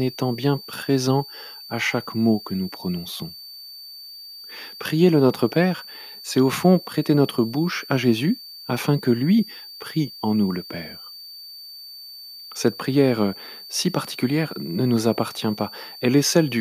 étant bien présents à chaque mot que nous prononçons. Prier le Notre Père, c'est au fond prêter notre bouche à Jésus afin que lui prie en nous le Père. Cette prière euh, si particulière ne nous appartient pas. Elle est celle du